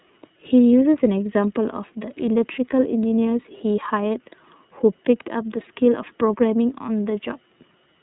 he uses an example of the electrical engineers he hired who picked up the skill of programming on the job